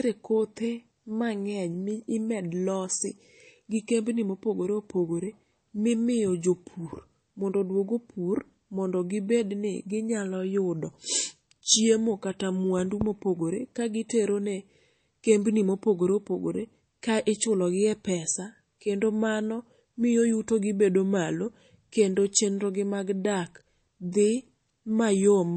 kothe mang'eny mimed losi gikembni mopogore opogore mimiyo jopur mondo oduog opur mondo gibedni ginyalo yudo chiemo kata mwandu mopogore ka giterone kembni mopogore opogore ka ichulo gie e pesa. Kendo manomiyo yutogi bedo malo kendo chenrogi mag dak dhi mayom